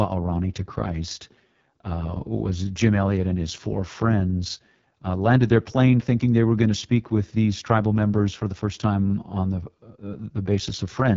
Waorani to Christ uh, was Jim Elliot and his four friends uh, landed their plane thinking they were going to speak with these tribal members for the first time on the, uh, the basis of friends.